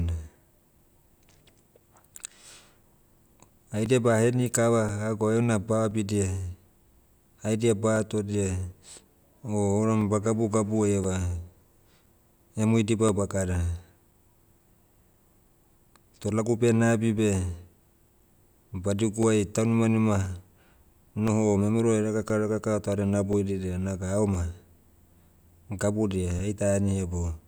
Haidia beh aheni kava, agwa heuna ba abidia, haidia ba atodia, o em bagabugabu eva, emui diba bakara. Toh lagu beh nabi beh, badiguai taunimanima, nonoho memero rakaka rakaka taudia naboiridia naga aoma, gabudia aita ani hebou.